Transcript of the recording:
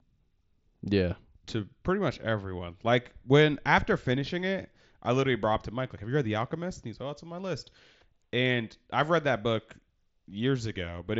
Yeah. To pretty much everyone. Like when after finishing it, I literally brought up to Mike, like, have you read The Alchemist? And he's, like, oh, it's on my list. And I've read that book years ago, but